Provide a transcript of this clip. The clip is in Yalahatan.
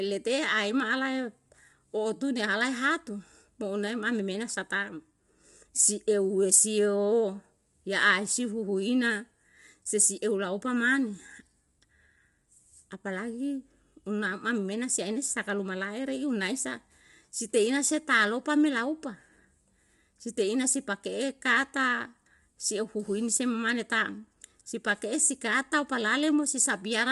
lete ai ma alae ootune halae hatu mo unae ma memena sa taa'm si eu we sio ya a sihuhu ina sesi eu la opa mane apalagi una manu mena sia ene sa kalu mala ere iu na esa site ina se ta'a lopa me lau pa site ina si pake'e ka ata si eu fufu im se ma mane taa'm sipake'e si ka ata upa lale mo sisa biaran